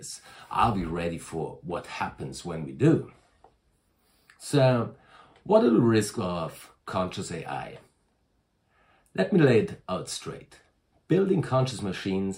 is, are we ready for what happens when we do? So what are the risks of conscious AI? Let me lay it out straight. Building conscious machines